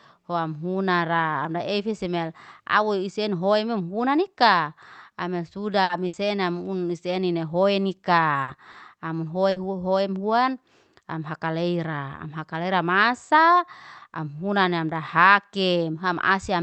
hoam hunara'a. Amda efe semel, awoy isen ho'eme mhuna nikaa. Ame suda amisena mun lisenine ho'enika, amho'e hua ho'em hua. Am haka leira masaa, amhuna na amda hakem, ham asya